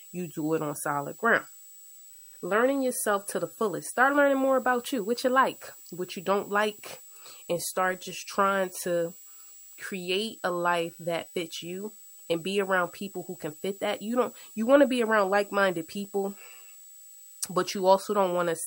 you do it on solid ground. Learning yourself to the fullest. Start learning more about you, what you like, what you don't like, and start just trying to create a life that fits you and be around people who can fit that. You don't you want to be around like-minded people but you also don't want to